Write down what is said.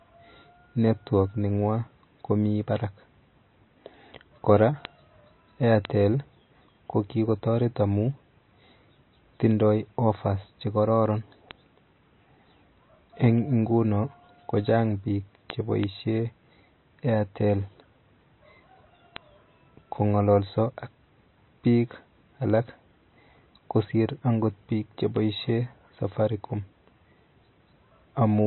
network nengwany komi barak kora airtel ko kikotoret amu tundoi offers chekororon eng nguno kochang biik cheboishe airtel kongololso ak biik alak kosir angot biik cheboishe safaricom amu